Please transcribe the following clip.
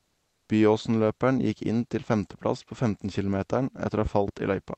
Byåsen-løperen gikk inn til femteplass på 15-kilometeren etter å ha falt i løypa.